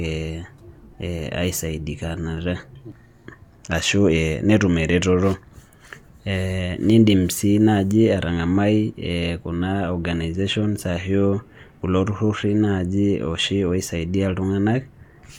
aisidikanata ashu netum eretoto. nidim sii naaji atang'amai ee kuna organization ashu kulo tururi naaji oshi oisaidia iltungank